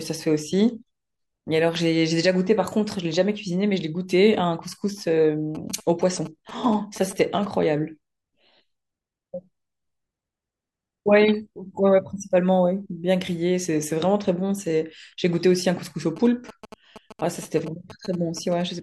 ça se fait aussi. Et alors, j'ai j'ai déjà goûté, par contre, je l'ai jamais cuisiné, mais je l'ai goûté à un couscous euh, au poisson. Oh, ça, c'était incroyable. Ouais, ouais, ouais, principalement, ouais. Bien grillé, c'est c'est vraiment très bon. C'est... J'ai goûté aussi un couscous au poulpe. Ah, ça, c'était vraiment très, très bon aussi, ouais. Je sais